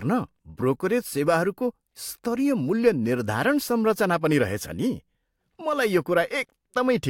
पार्न ब्रोकरेज सेवाहरूको स्तरीय मूल्य निर्धारण संरचना पनि रहेछ नि। मलाई यो कुरा एकदमै